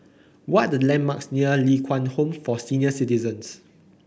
what are the landmarks near Ling Kwang Home for Senior Citizens